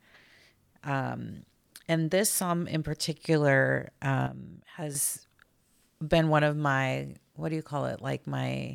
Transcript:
Um, and this psalm in particular um, has been one of my, what do you call it? Like my